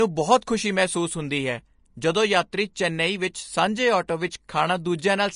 ਬਹੁਤ ਖੁਸ਼ੀ ਮਹਿਸੂਸ ਹੁੰਦੀ ਹੈ ਜਦੋਂ ਯਾਤਰੀ ਚੇਨਈ ਵਿੱਚ ਸਾਂਝੇ ਆਟੋ ਵਿੱਚ ਖਾਣਾ ਦੂਜਿਆਂ ਨਾਲ